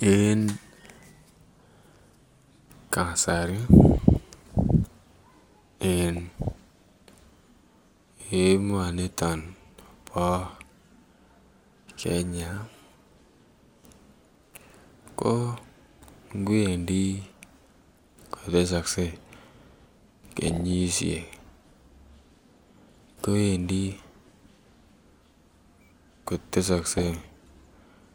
En kasari en emoni bo Kenya ko nguni kowendi kotesoksei kenyisiek kobendi kotesoksei